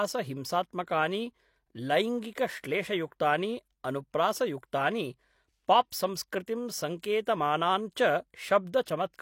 उपहासहिंसात्मकानि, लैङ्गिकश्लेषयुक्तानि, अनुप्रासयुक्तानि, पाप्संस्कृतिं सङ्केतमानान् च शब्दचमत्कारान्